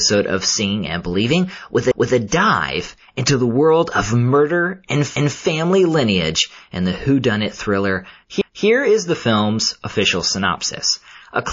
episode of Seeing and Believing with a dive into the world of murder and family lineage and the whodunit thriller. Here is the film's official synopsis.